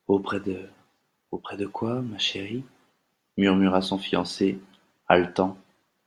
—«Auprès de … Auprès de quoi, ma chérie ?…» murmura son fiancé, haletant.